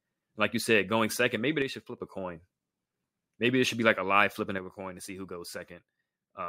Like you said, going second, maybe they should flip a coin. Maybe it should be like a live flipping of a coin to see who goes second